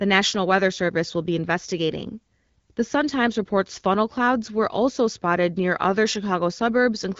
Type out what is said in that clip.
The National Weather Service will be investigating. The Sun Times reports funnel clouds were also spotted near other Chicago suburbs,